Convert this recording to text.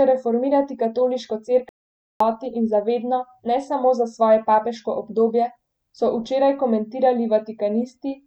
reformirati Katoliško cerkev celoti in za vedno, ne samo za svoje papeško obdobje, so včeraj komentirali vatikanisti,